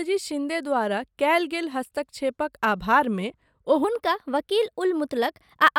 शिंदे द्वारा कयल गेल हस्तक्षेपक आभारमे ओ हुनका वकील उल मुतलक आ